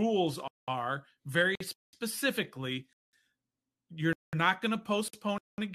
rules are very specifically you're not going to postpone a